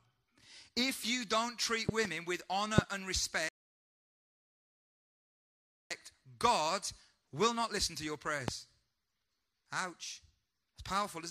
If you don't treat women with honor and respect, God will not listen to your prayers. Ouch. It's powerful, isn't